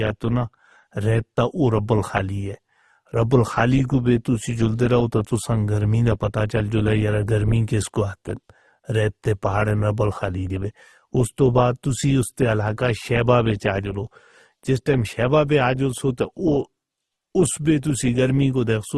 تُو نہ رہتا اُو ربّول خالی ہے۔ ربّول خالی کو بے تُوسی جھولتے رہو، تب تُو سنگ گرمی کا پتا چل۔ جولائی گرمی کے سکوٹ رہتے پہاڑ، اینڈ ربّول خالی رے۔ اُس تو بات تُسی، اُس تے اللہ کا شاباشا! جیس وقت شبابی آج، اُس گرمی کو